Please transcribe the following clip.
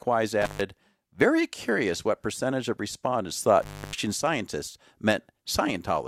likewise added, very curious what percentage of respondents thought Christian scientists meant Scientologist.